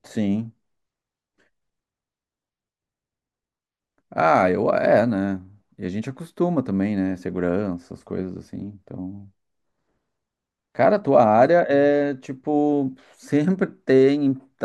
Sim. Ah, eu... É, né? E a gente acostuma também, né? Segurança, essas coisas assim, então... Cara, a tua área é, tipo, sempre tem